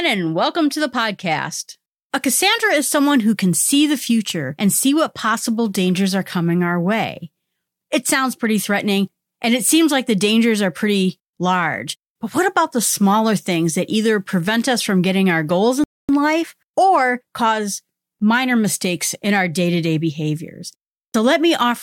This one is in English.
and welcome to the podcast. A Cassandra is someone who can see the future and see what possible dangers are coming our way. It sounds pretty threatening, and it seems like the dangers are pretty large. But what about the smaller things that either prevent us from getting our goals in life or cause minor mistakes in our day to day behaviors? So let me offer